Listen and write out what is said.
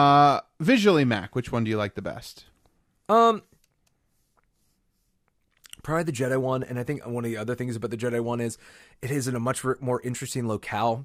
Uh, visually, Mac, which one do you like the best? Um, probably the Jedi one. And I think one of the other things about the Jedi one is it is in a much more interesting locale